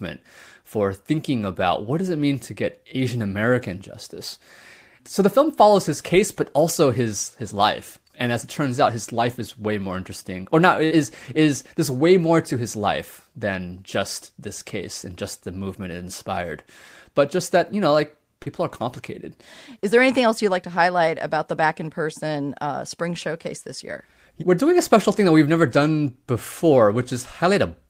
for thinking about what does it mean to get Asian American justice. So the film follows his case but also his his life. And as it turns out his life is way more interesting or not is is there's way more to his life than just this case and just the movement it inspired. But just that, you know, like people are complicated. Is there anything else you'd like to highlight about the back in person uh, spring showcase this year? We're doing a special thing that we've never done before, which is highlight a